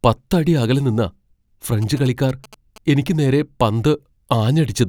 പത്ത് അടി അകലെ നിന്നാ ഫ്രഞ്ച് കളിക്കാർ എനിക്ക് നേരെ പന്ത് ആഞ്ഞടിച്ചത്.